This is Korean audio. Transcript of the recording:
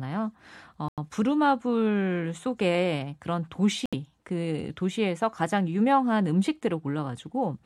있잖아요. 어, 부루마블 속에 그런 도시, 그 도시에서 가장 유명한 음식들을 골라가지고